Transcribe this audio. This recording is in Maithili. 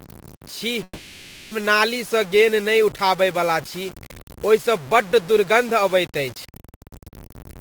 छी, नाली सँ गेन् नहि उठाबय वला छी। ओहिसँ बड्ड दुर्गन्ध अबैत अछि।